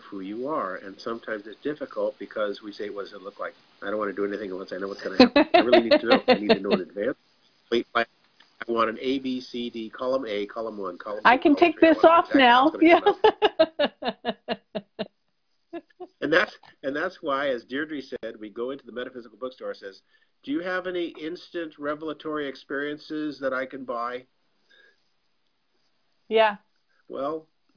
who you are. And sometimes it's difficult because we say, what does it look like? I don't want to do anything unless I know what's going to happen. I really need to know. I need to know in advance. I want an A, B, C, D, column A, column one, column. I can take this off now. Yeah. and that's and that's why, as Deirdre said, we go into the metaphysical bookstore. Says, "Do you have any instant revelatory experiences that I can buy?" Yeah. Well,